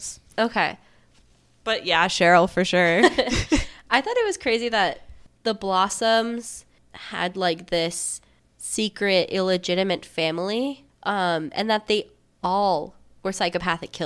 Okay. But yeah, Cheryl for sure. I thought it was crazy that the blossoms had like this secret illegitimate family um, and that they all were psychopathic